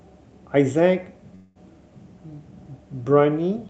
Isaac Brianne